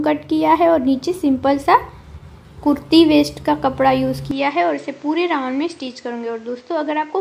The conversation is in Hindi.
कट किया है और नीचे सिंपल सा कुर्ती वेस्ट का कपड़ा यूज़ किया है और इसे पूरे राउंड में स्टिच करूँगी और दोस्तों अगर आपको